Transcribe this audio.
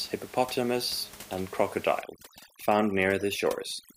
hippopotamus and crocodile, found near the shores.